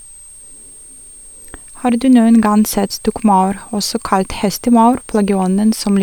Har du noen gang sett stokkmaur , også kalt hestemaur, plageånden som